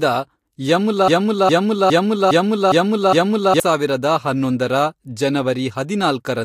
ಯಮ್ಲಾ ಸಾವಿರದ ಹನ್ನೊಂದರ ಜನವರಿ ಹದಿನಾಲ್ಕರಂದು